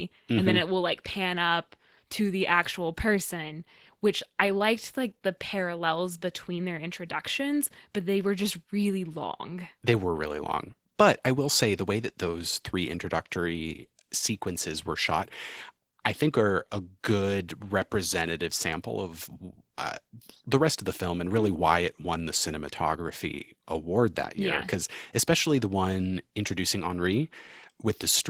mm-hmm. and then mm-hmm. it will like pan up to the actual person which I liked like the parallels between their introductions, but they were just really long. They were really long. But I will say the way that those three introductory sequences were shot, I think are a good representative sample of uh, the rest of the film and really why it won the cinematography award that year. Because especially the one introducing Henri, with the street